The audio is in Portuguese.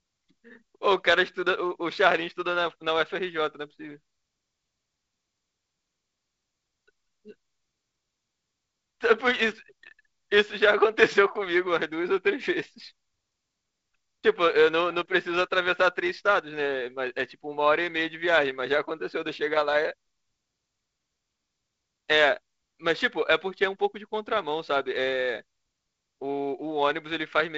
Ô, O cara estuda, o, o Charlinho estuda na, na UFRJ, não é possível. Tipo, Isso, isso já aconteceu comigo umas duas ou três vezes. Tipo, eu não, não preciso atravessar três estados, né? Mas é tipo uma hora e meia de viagem, mas já aconteceu de eu chegar lá. É, é. mas tipo, é porque é um pouco de contramão, sabe? É, o, o ônibus ele faz